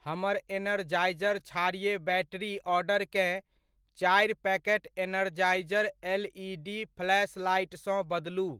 हमर एनरजाइजर क्षारीय बैटरी ऑर्डरकेँ चारि packet Energizer L E D फ्लैशलाइटसँ बदलू।